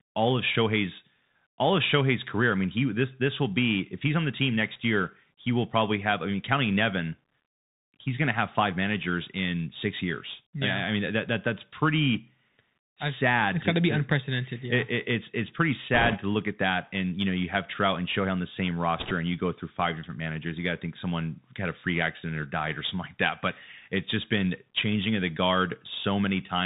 all of Shohei's all of Shohei's career. I mean, he this this will be if he's on the team next year, he will probably have. I mean, counting Nevin, he's going to have five managers in six years. Yeah, I mean that that that's pretty sad. It's got to be unprecedented. Yeah, it, it, it's it's pretty sad to look at that, and you know you have Trout and Shohei on the same roster, and you go through five different managers. You got to think someone had a freak accident or died or something like that. But it's just been changing of the guard so many times,